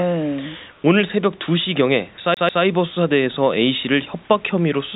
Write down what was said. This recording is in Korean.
네. 오늘 새벽 2시경에 사이버 수사대에서 A 씨를 협박 혐의로 수사